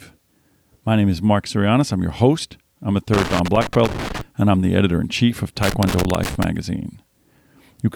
My name is Mark Sirianis. I'm your host. I'm a third Dan Black Belt, and I'm the editor in chief of Taekwondo Life Magazine. You